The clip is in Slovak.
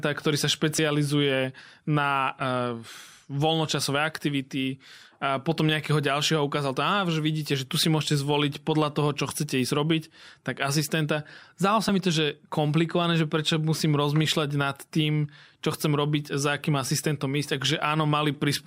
ktorý sa špecializuje na uh, voľnočasové aktivity, a potom nejakého ďalšieho ukázal to, a že vidíte, že tu si môžete zvoliť podľa toho, čo chcete ísť robiť, tak asistenta. Zdalo sa mi to, že komplikované, že prečo musím rozmýšľať nad tým, čo chcem robiť, za akým asistentom ísť, takže áno, mali